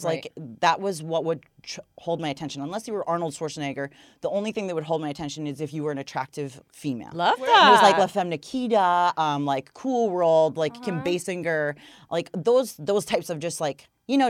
Right. Like that was what would tr- hold my attention. Unless you were Arnold Schwarzenegger, the only thing that would hold my attention is if you were an attractive female. Love that. it was like La Femme Nikita, um, like Cool World, like uh-huh. Kim Basinger, like those those types of just like you know